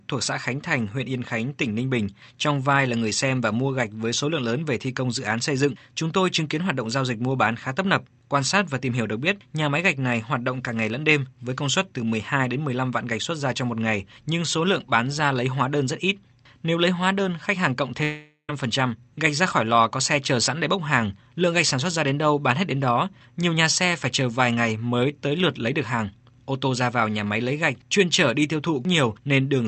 thuộc xã Khánh Thành, huyện Yên Khánh, tỉnh Ninh Bình, trong vai là người xem và mua gạch với số lượng lớn về thi công dự án xây dựng, chúng tôi chứng kiến hoạt động giao dịch mua bán khá tấp nập. Quan sát và tìm hiểu được biết, nhà máy gạch này hoạt động cả ngày lẫn đêm với công suất từ 12 đến 15 vạn gạch xuất ra trong một ngày, nhưng số lượng bán ra lấy hóa đơn rất ít. Nếu lấy hóa đơn, khách hàng cộng thêm 5%, gạch ra khỏi lò có xe chờ sẵn để bốc hàng, lượng gạch sản xuất ra đến đâu bán hết đến đó, nhiều nhà xe phải chờ vài ngày mới tới lượt lấy được hàng ô tô ra vào nhà máy lấy gạch chuyên trở đi tiêu thụ nhiều nên đường